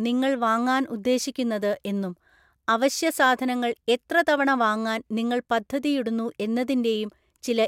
നിങ്ങൾ വാങ്ങാൻ ഉദ്ദേശിക്കുന്നത് എന്നും അവശ്യസാധനങ്ങൾ എത്ര തവണ വാങ്ങാൻ നിങ്ങൾ പദ്ധതിയിടുന്നു എന്നതിന്റെയും ചില